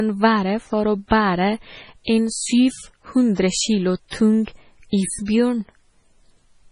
være for å bære en 7 00 kilo tung isbjørn?